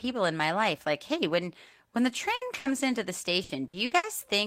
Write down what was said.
people in my life like, "Hey, when when the train comes into the station, do you guys think,